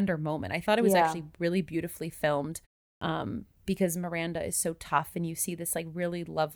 moment. I thought it was yeah. actually really beautifully filmed um, because Miranda is so tough and you see this like really lovely